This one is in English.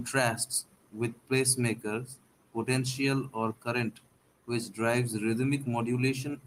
contrasts with pacemaker potential or current which drives rhythmic modulation